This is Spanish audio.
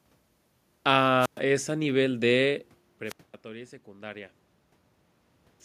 a, es a nivel de preparatoria y secundaria.